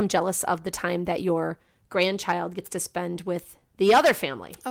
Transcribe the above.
jealous of the time that your grandchild gets to spend with the other family. Oh